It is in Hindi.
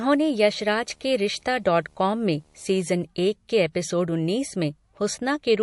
उन्होंने यश राज के रिश्ता डॉट कॉम में सीज़न एक के एपिसोड उन्नीस में हुस्ना के